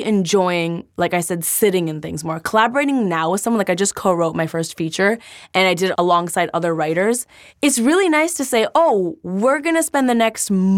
enjoying, like I said, sitting in things more. Collaborating now with someone, like I just co wrote my first feature and I did it alongside other writers. It's really nice to say, oh, we're gonna spend the next